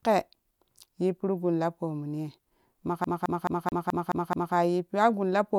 yipporu gim lashuji maka yippa gum